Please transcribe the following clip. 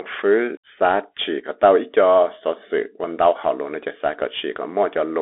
phứ sa chỉ có tao ít cho so sự quan đau hảo luôn cho sa có chỉ có mua cho lô